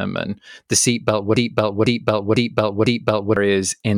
and the seatbelt, whatever barriers